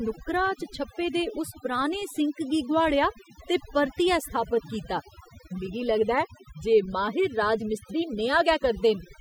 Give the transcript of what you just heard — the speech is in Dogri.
नुक्करा च छप्पे दे उस पराने सिंक गी गोहाड़ेआ ते परतियै स्थापत कीता। मिगी लगदा ऐ जे माहिर राजमिस्त्री नेहा गै करदे न।